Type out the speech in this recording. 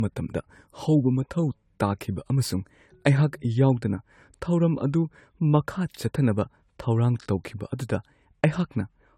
ꯃꯇꯝꯗ ꯍꯧꯕ ꯃꯊꯧ ꯇꯥꯈꯤꯕ ꯑꯃꯁꯨꯡ ꯑꯩꯍꯥꯛ ꯌꯥꯎꯗꯅ ꯊꯧꯔꯝ ꯑꯗꯨ ꯃꯈꯥ ꯆꯠꯊꯅꯕ ꯊꯧꯔꯥꯡ ꯇꯧꯈꯤꯕ ꯑꯗꯨꯗ ꯑꯩꯍꯥꯛꯅ